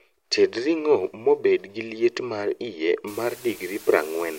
Ted ring'o mabed gi liet mar iye mar digri prang'wen